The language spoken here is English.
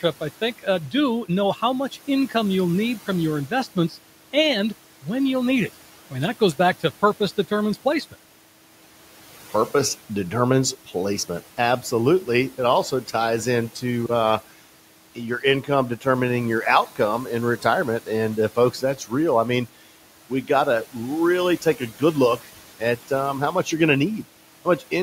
Tripp, I think, uh, do know how much income you'll need from your investments and when you'll need it. I mean, that goes back to purpose determines placement. Purpose determines placement. Absolutely. It also ties into, uh, your income determining your outcome in retirement. And uh, folks, that's real. I mean, we got to really take a good look at um, how much you're going to need, how much